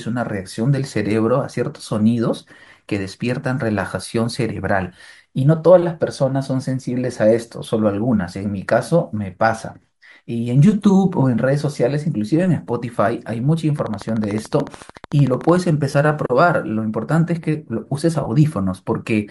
es una reacción del cerebro a ciertos sonidos que despiertan relajación cerebral. Y no todas las personas son sensibles a esto, solo algunas. En mi caso me pasa. Y en YouTube o en redes sociales, inclusive en Spotify, hay mucha información de esto y lo puedes empezar a probar. Lo importante es que lo- uses audífonos porque...